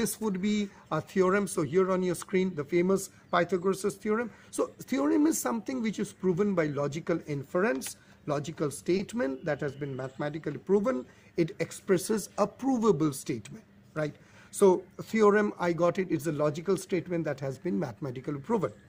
this would be a theorem. So here on your screen, the famous Pythagoras' theorem. So theorem is something which is proven by logical inference, logical statement that has been mathematically proven. It expresses a provable statement, right? So theorem, I got it. It's a logical statement that has been mathematically proven.